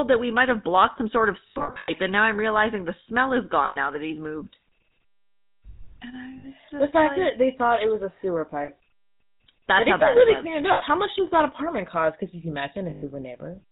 that we might have blocked some sort of sewer pipe. And now I'm realizing the smell is gone now that he's moved. And I was just. The fact like, that they thought it was a sewer pipe. That's but how if bad they really it was. cleaned it how much does that apartment cost? Because you can imagine if we were neighbors.